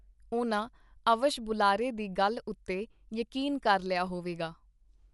ਉਹਨਾਂ ਅਵੱਸ਼ ਬੁਲਾਰੇ ਦੀ ਗੱਲ ਉਤੇ ਯਕੀਨ ਕਰ ਲਿਆ ਹੋਵੇਗਾ.